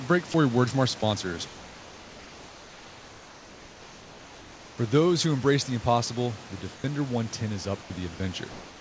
break for a word from our sponsors for those who embrace the impossible the defender 110 is up for the adventure